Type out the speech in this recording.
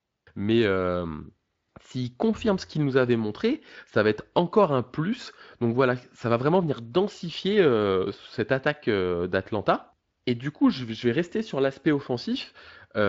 Mais euh, s'il confirme ce qu'il nous avait montré, ça va être encore un plus. Donc voilà, ça va vraiment venir densifier cette attaque d'Atlanta. Et du coup, je vais rester sur l'aspect offensif